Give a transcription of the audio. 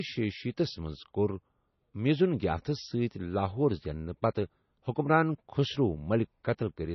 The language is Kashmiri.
شیشیٖتھ تھَس منز کور مُیزن گِیاتھس سۭتۍ لاہور زیننہٕ پتہٕ حکُران خسرو ملِک قتل کرِتھ